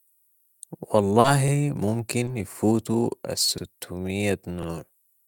والله ممكن يفوتوا الستميه نوع.